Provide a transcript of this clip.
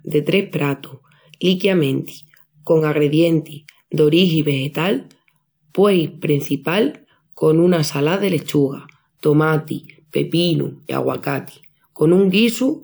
de tres pratus liquiamenti con agredientis d'origi vegetal pueis prencipial con una salá de lechuga, tomati, pepinu i aguacati, con un guisu